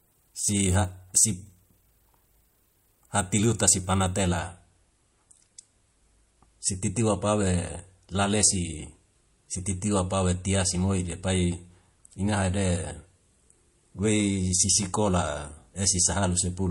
si hati luta sipana tela si titiwa pau lalesi si titiwa pau etiase moi le pai ina hede wei sisikola esi sahalu sepulu